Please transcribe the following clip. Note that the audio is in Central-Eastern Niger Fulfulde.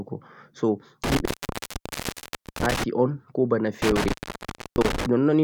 so un ko bana nonnon ni